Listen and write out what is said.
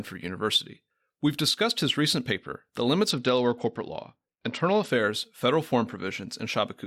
Stanford University. We've discussed his recent paper, The Limits of Delaware Corporate Law Internal Affairs, Federal Forum Provisions, and Sciabacucchi.